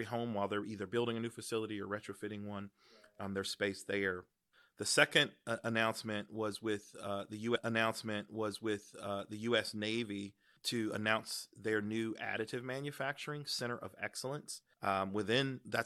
home while they're either building a new facility or retrofitting one. Um, there's space there. The second uh, announcement was with uh, the U.S. Navy to announce their new additive manufacturing center of excellence. Um, within that's